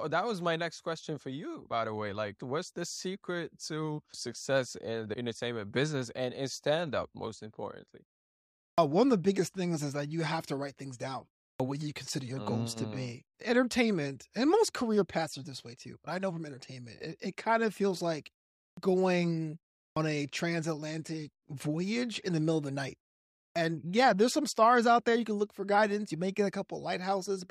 that was my next question for you, by the way. Like, what's the secret to success in the entertainment business and in stand up, most importantly? Uh, one of the biggest things is that you have to write things down uh, what you consider your goals mm. to mm-hmm. be. Entertainment, and most career paths are this way too, but I know from entertainment, it, it kind of feels like going on a transatlantic voyage in the middle of the night. And yeah, there's some stars out there you can look for guidance. You may get a couple lighthouses,